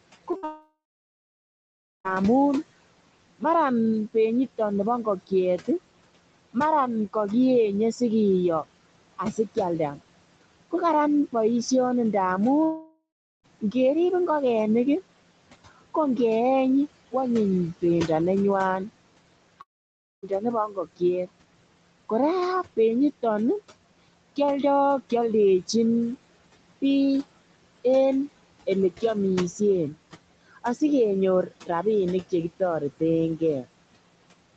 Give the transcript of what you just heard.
ko ndamun maran benyiton nibo ing'okiet maran ko kienye sikiyo asikialda, ko Karan boishoni ndamun ng'erib ing'okenik ko ng'eeny kwanyiny bendo nenywan, bendo nebo ing'okiet, kora benyiton kioldo kioldechin biik en elekiomishen asikenyor rabinik chekitoreteng'e,